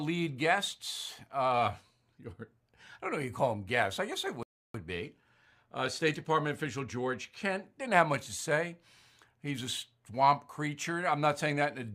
lead guests. Uh, I don't know you call them guests. I guess it would be. Uh, State Department official George Kent didn't have much to say. He's a swamp creature. I'm not saying that in